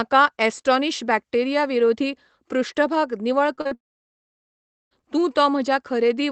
म्हाका astonish bacteria विरोधी पृष्ठभाग निवळ करपी तूं तो म्हज्या खरेदी